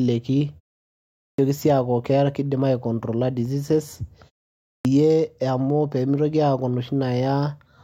teleleki, nesioki sii aaku ke kiidim aicontrolla diseases peyie amu pee mtoki aaku inoshi naaya